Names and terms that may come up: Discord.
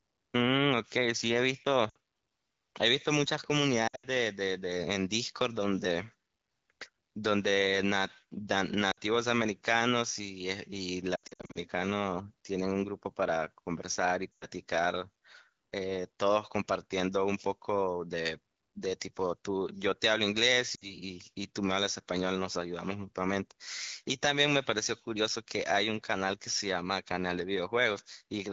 Mm, okay, sí he visto, he visto muchas comunidades de, de, de en Discord donde donde na- da- nativos americanos y, eh, y latinoamericanos tienen un grupo para conversar y platicar, eh, todos compartiendo un poco de, de tipo, tú, yo te hablo inglés y, y, y tú me hablas español, nos ayudamos mutuamente. Y también me pareció curioso que hay un canal que se llama Canal de Videojuegos y